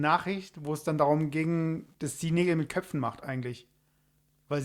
Nachricht, wo es dann darum ging, dass sie Nägel mit Köpfen macht eigentlich. Weil